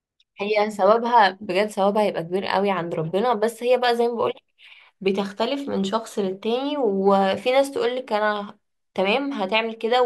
هي ثوابها بجد ثوابها هيبقى كبير قوي عند ربنا بس هي بقى زي ما بقولك بتختلف من شخص للتاني وفي ناس تقولك أنا تمام هتعمل كده